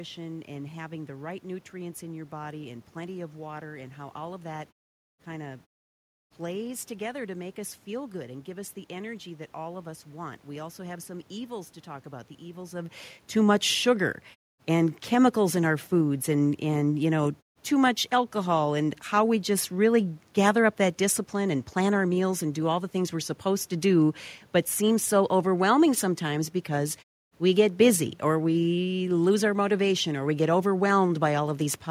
nutrition and having the right nutrients in your body and plenty of water and how all of that kind of plays together to make us feel good and give us the energy that all of us want. We also have some evils to talk about the evils of too much sugar and chemicals in our foods and, and you know, too much alcohol and how we just really gather up that discipline and plan our meals and do all the things we're supposed to do, but seems so overwhelming sometimes because we get busy or we lose our motivation or we get overwhelmed by all of these